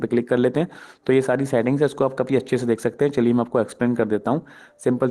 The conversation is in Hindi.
पर क्लिक कर लेते हैं तो ये सारी सेटिंग्स है इसको आप काफ़ी अच्छे से देख सकते हैं चलिए मैं आपको एक्सप्लेन कर देता हूँ सिंपल